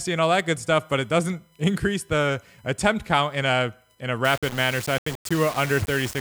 and all that good stuff, but it doesn't increase the attempt count in a in a rapid manner. So I think Tua under 36